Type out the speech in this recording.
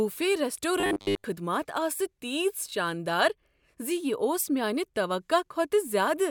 Buffet ریسٹورینٹچہِ خدمات آسہٕ تیژٕ شاندار ز یہِ اوس میٛانہِ توقع كھوتہٕ کھۄتہٕ زیادٕ۔